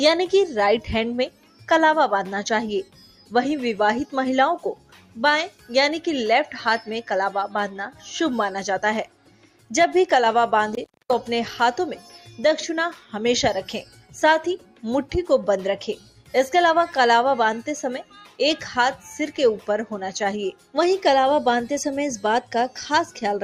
यानी कि right hand में कलावा बांधना चाहिए वहीं विवाहित महिलाओं को बाएं यानी कि लेफ्ट हाथ में कलावा बांधना शुभ माना जाता है जब भी कलावा बांधे अपने हाथों में दक्षिणा हमेशा रखें साथ ही मुट्ठी को बंद रखें इसके अलावा कलावा बांधते समय एक हाथ सिर के ऊपर होना चाहिए वहीं कलावा बांधते समय इस बात का खास ख्याल